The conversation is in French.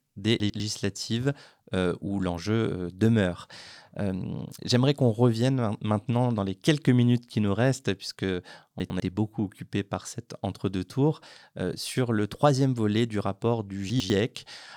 des législatives euh, où l'enjeu euh, demeure. Euh, j'aimerais qu'on revienne maintenant dans les quelques minutes qui nous restent, puisque on a été beaucoup occupé par cet entre-deux tours, sur le troisième volet du rapport du GIEC.